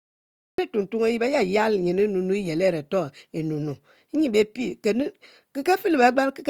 yalyal yin e'nu a're toh e'nu nu k be fe le begbalo, kibe